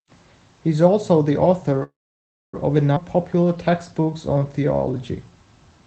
He is also the author of a number of popular textbooks on theology.